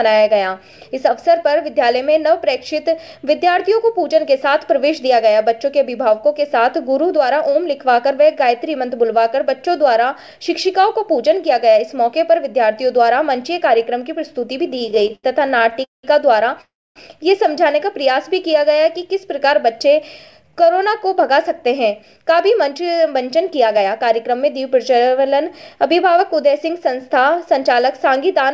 मनाया गया इस अवसर पर विद्यालय में नव प्रेक्षित विद्यार्थियों को पूजन के साथ प्रवेश दिया गया बच्चों के अभिभावकों के साथ गुरु द्वारा ओम लिखवाकर व गायत्री मंत्र बुलवाकर बच्चों द्वारा शिक्षिकाओं को पूजन किया गया इस मौके पर विद्यार्थियों द्वारा मंचीय कार्यक्रम की प्रस्तुति भी दी गई तथा नाटिका द्वारा ये समझाने का प्रयास भी किया गया कि किस प्रकार बच्चे कोरोना को भगा सकते हैं का भी मंच मंचन किया गया कार्यक्रम में दीप प्रज्वलन अभिभावक उदय सिंह संस्था संचालक सांगी दान